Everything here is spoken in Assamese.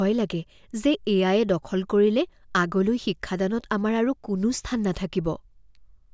লাগে যে এ.আই.য়ে দখল কৰিলে আগলৈ শিক্ষাদানত আমাৰ আৰু কোনো স্থান নাথাকিব।